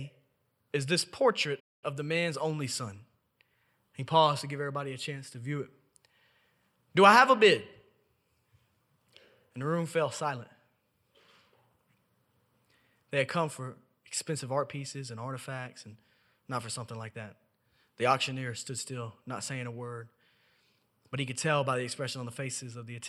is this portrait of the man's only son. He paused to give everybody a chance to view it. Do I have a bid? and the room fell silent. They had come for expensive art pieces and artifacts, and not for something like that. The auctioneer stood still, not saying a word, but he could tell by the expression on the faces of the